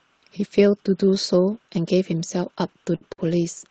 he failed to do so and gave himself up to the Police